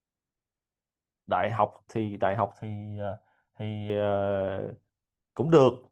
đại học thì đại học thì ờ, thì ờ, cũng được